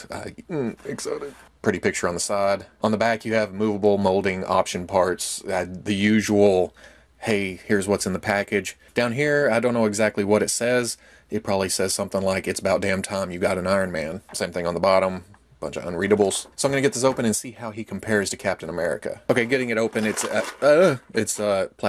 Uh, mm, excited. Pretty picture on the side. On the back, you have movable molding option parts. Uh, the usual, hey, here's what's in the package. Down here, I don't know exactly what it says. It probably says something like, it's about damn time you got an Iron Man. Same thing on the bottom bunch of unreadables. So I'm going to get this open and see how he compares to Captain America. Okay, getting it open, it's a, uh, uh, it's a uh,